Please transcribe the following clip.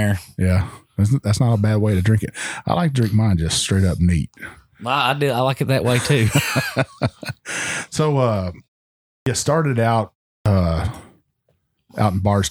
there. Yeah, that's, that's not a bad way to drink it. I like to drink mine just straight up neat. I, I do. I like it that way too. so, uh, you started out uh, out in Bardstown,